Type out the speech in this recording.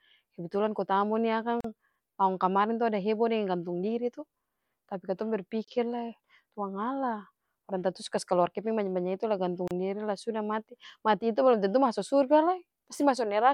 kebetulan kota ambon nih akang taong kamareng akang ada hebo deng gantong diri to, tapi katong berpikir lai tuangalla orang tatua su kasi kaluar kepeng banya-banya itu lah gantong diri lah sudah mati, mati itu balom tentu maso surga lai, pasti maso neraka